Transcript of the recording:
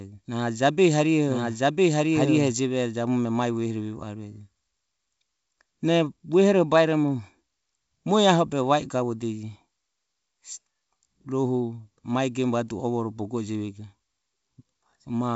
hariho na jabehi harihero jeve ero jabume na mae va jevo arue na e vuehoro baeromo mue aho o vae i gavodeje. Rohu mue gemu vadu e bogo o mae jego ma